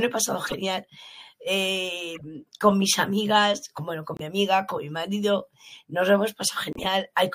lo he pasado genial. Eh, con mis amigas, con, bueno, con mi amiga, con mi marido, nos hemos pasado genial. Hay